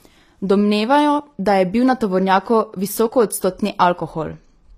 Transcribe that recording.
Domnevajo, da je bil na tovornjaku visokoodstotni alkohol.